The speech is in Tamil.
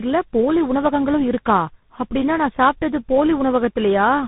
பேர்ல போலி உணவகங்களும் இருக்கா? அப்படின்னா நான் சாப்பிட்டது போலி உணவகத்துலயா?